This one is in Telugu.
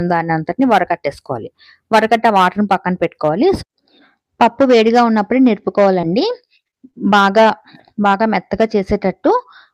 దాన్ని అంతటిని వడకట్టేసుకోవాలి వడకట్ట వాటర్ని పక్కన పెట్టుకోవాలి పప్పు వేడిగా ఉన్నప్పుడే నేర్పుకోవాలండి బాగా బాగా మెత్తగా చేసేటట్టు